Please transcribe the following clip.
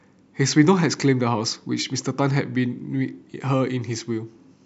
his widow has claimed the house which Mister Tan had been her in his will